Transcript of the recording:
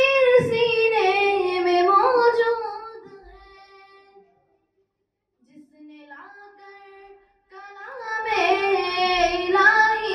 सीने में मौजूद है जिसने लाकर कला में